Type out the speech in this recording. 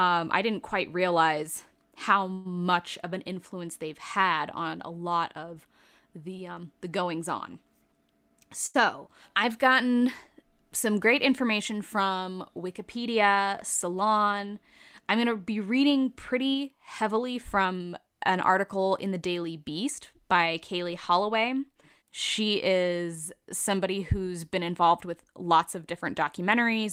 Um, I didn't quite realize how much of an influence they've had on a lot of the um, the goings on. So I've gotten some great information from Wikipedia, Salon. I'm going to be reading pretty heavily from an article in the Daily Beast by Kali Holloway. She is somebody who's been involved with lots of different documentaries